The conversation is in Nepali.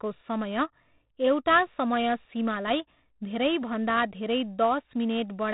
समय, एउटा समय सीमालाई, धेरैभन्दा धेरै दस मिनेट